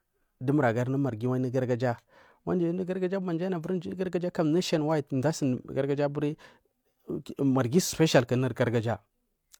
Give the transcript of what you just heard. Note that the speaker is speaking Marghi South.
muragari nur marghi gwara nuri gargaja nurgargaju kam dumur sumkam natanunde marghi special janu gargaya